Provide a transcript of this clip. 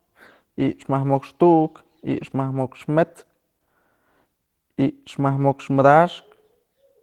i'ixë majk mokoxkë tu'uk, i'ixë majk mokoxkë mets'kë, i'ixë majk mokoxkë madaxkë,